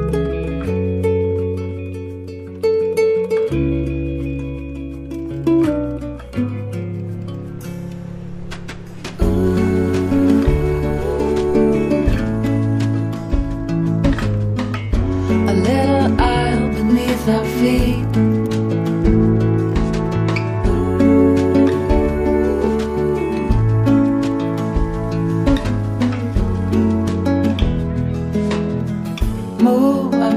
beneath feet. Move up